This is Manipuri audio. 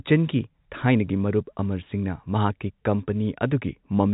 ꯕꯆꯆꯟꯒꯤ ꯊꯥꯏꯅꯒꯤ ꯃꯔꯨꯞ, ꯑꯃꯔ ꯁꯤꯡꯍꯅ ꯃꯍꯥꯛꯀꯤ ꯀꯝꯄꯅꯤ ꯑꯗꯨꯒꯤ ꯃꯃꯤꯡ